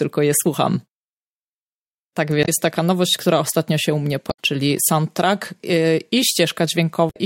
tylko je słucham. Tak jest taka nowość, która ostatnio się u mnie czyli soundtrack e, i ścieżka dźwiękowa i